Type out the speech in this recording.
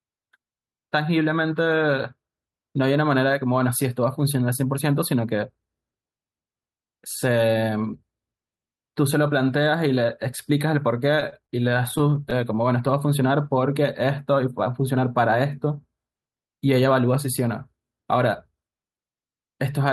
tangiblemente, no hay una manera de como, bueno, sí, esto va a funcionar al 100% sino que se... Tú se lo planteas y le explicas el por qué y le das sus, eh, como, bueno, esto va a funcionar porque esto y va a funcionar para esto. y ella evalúa si sí o no. Ahora, esto es